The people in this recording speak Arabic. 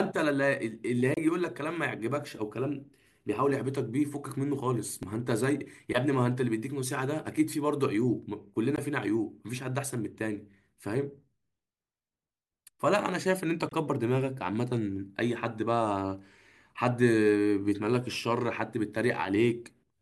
اللي, اللي هيجي يقول لك كلام ما يعجبكش او كلام بيحاول يحبطك بيه فكك منه خالص ما انت زي يا ابني ما انت اللي بيديك نصيحه ده اكيد في برضه عيوب م- كلنا فينا عيوب مفيش حد احسن من التاني فاهم فلا انا شايف ان انت تكبر دماغك عامه اي حد بقى حد بيتمنى لك الشر حد بيتريق عليك